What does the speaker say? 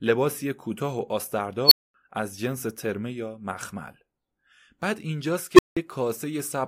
لباسی کوتاه و آستردار از جنس ترمه یا مخمل بعد اینجاست که کاسه صبر